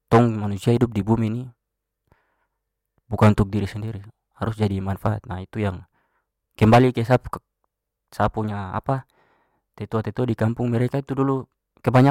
tong manusia hidup di bumi ini bukan untuk diri sendiri harus jadi manfaat. Nah, itu yang kembali ke sa sa punya tetua-tetua di kampung, mereka itu dulu kebanyakan